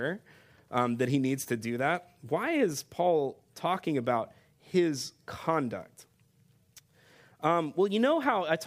um, that he needs to do that? Why is Paul talking about his conduct? Um, well, you know how I